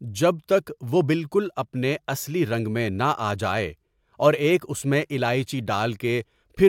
جب تک وہ بالکل اپنے اصلی رنگ میں نہ آ جائے اور ایک اس میں الائچی ڈال کے پھر